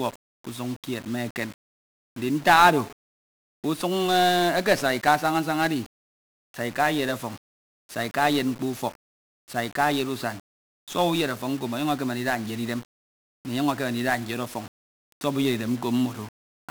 suọp ke usuñ kied me eken. Ndin ntak oro usun eke saika asaña asaña edi saika eyed ọfọñ, saika eyed mkpo ufọk, saika eyed usañ, suọp eyed ọfọñ nko omomyuñ ekeme ndida nyere idem, menyuñ ekeme ndida nyed ọfọñ, suọp uyere idem nko mmodo